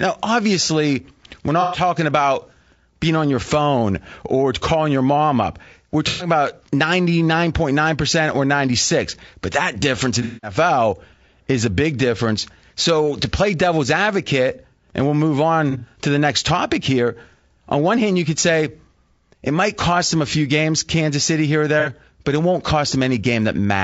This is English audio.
Now, obviously, we're not talking about being on your phone or calling your mom up. We're talking about 99.9% or 96. But that difference in NFL is a big difference. So to play devil's advocate, and we'll move on to the next topic here. On one hand, you could say it might cost them a few games, Kansas City here or there, but it won't cost them any game that